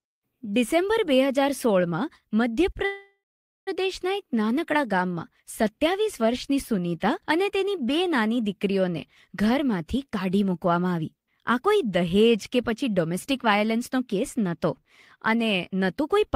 December બે હજાર સોળમાં મધ્યપ્રદેશના એક નાનકડા ગામમાં સત્યાવીસ વર્ષની સુનીતા અને તેની બે નાની દીકરીઓને ઘરમાંથી કાઢી મૂકવામાં આવી આ કોઈ દહેજ કે પછી ડોમેસ્ટિક વાયોલન્સનો કેસ નહોતો અને નહોતું કોઈ